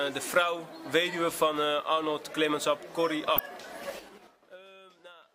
de vrouw, weduwe van Arnold Clemens Ab, Corrie Ab. Ehm, nou,